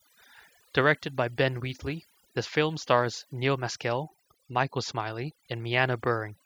Directed by Ben Wheatley, the film stars Neil Maskell, Michael Smiley and MyAnna Buring.